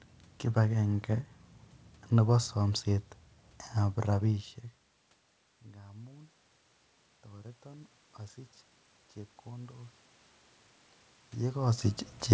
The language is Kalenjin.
kibakenge nebo somsetab orabishek amun toreton asich chepkondok, yekosich